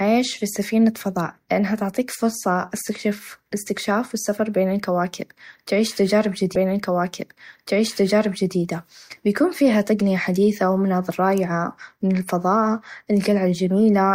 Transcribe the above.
العيش في سفينه فظاء لأنها تعطيك فرصه إستكشاف والسفر بين الكواكب و تعيش تچارب چديده بيكون فيها تقنيه حديثه و مناظر رائعه من الفظاء القلعه چميله